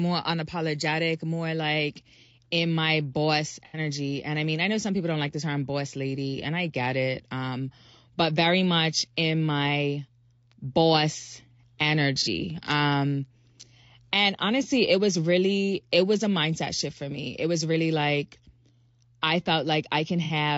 more unapologetic, more like in my boss energy. And I mean, I know some people don't like the term boss lady, and I get it. Um, but very much in my boss energy. Um, and honestly, it was really, it was a mindset shift for me. It was really like, I felt like I can have,